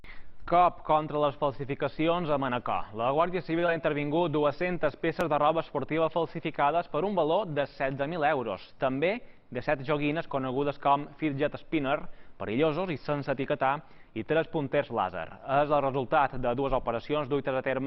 Cop contra les falsificacions a Manacor. La Guàrdia Civil ha intervingut 200 peces de roba esportiva falsificades per un valor de 16.000 euros. També de 7 joguines conegudes com fidget spinner, perillosos i sense etiquetar, i 3 punters làser. És el resultat de dues operacions duites a terme